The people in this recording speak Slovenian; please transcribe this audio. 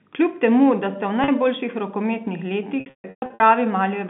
Kljub temu, da ste v najboljših rokometnih letih, ste kar pravi mali